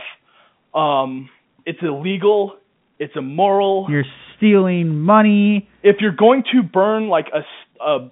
Um, it's illegal it's immoral. You're stealing money. If you're going to burn like a, a